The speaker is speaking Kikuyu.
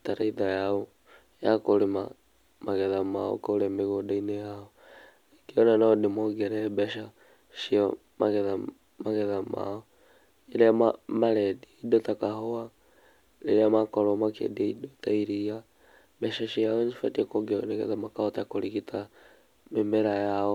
bataraitha yao ya kũrĩma magetha mao kũrĩa mĩgũnda-inĩ yao. Ningĩ nondĩmongerere mbeca cia magetha mao iria marendia indo ta kahua rĩrĩa makorwo makĩendie ta iria , mbeca ciao nĩcibatiĩ kũongererwo nĩgetha makahota kũrigita mĩmera yao